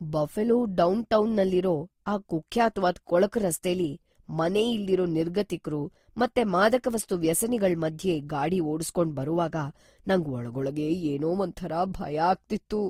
Buffalo ಡೌನ್‌ಟೌನಲ್ಲಿರೋ ಆ ಕುಖ್ಯಾತ್ವಾದ್‌ ಕೊಳಕು ರಸ್ತೆಲಿ ಮನೆ ಇಲ್ದಿರೋ ನಿರ್ಗತಿಕ್ರು ಮತ್ತೆ ಮಾದಕವಸ್ತು ವ್ಯಸನಿಗಳ್ ಮಧ್ಯೆ ಗಾಡಿ ಓಡುಸ್ಕೊಂಡ್‌ ಬರುವಾಗ ನಂಗ್‌ ಒಳಗೊಳಗೇ ಏನೋ ಒಂಥರ ಭಯ ಆಗ್ತಿತ್ತು.